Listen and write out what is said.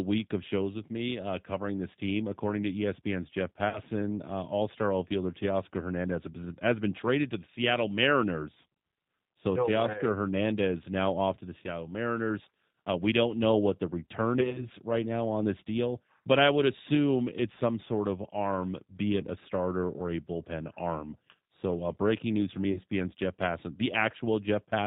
week of shows with me uh, covering this team. According to ESPN's Jeff Passan, uh, all star outfielder Teoscar Hernandez has been traded to the Seattle Mariners. So no Teoscar way. Hernandez now off to the Seattle Mariners. we don't know what the return is right now on this deal, but I would assume it's some sort of arm, be it a starter or a bullpen arm. So, uh, breaking news from ESPN's Jeff Passan, the actual Jeff